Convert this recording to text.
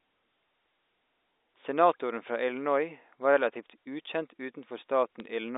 Senatoren fra Illinois var relativt ukjent utenfor staten Illinois